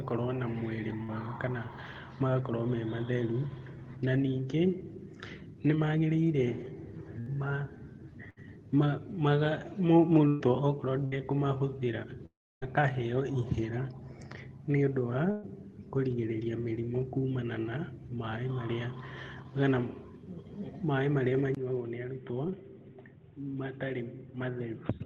magakorwo na mwĩrĩ mwega kana magakorwo me matheru. Na ningĩ nĩmagĩrĩire mũrutwo okorwo ndekũmahũthĩra akaheo ihera nĩũndũ wa kũrigĩrĩria mĩrimũ kumana na maĩ marĩa, kana maĩ marĩa manyuagwo nĩ arutwo matarĩ matheru.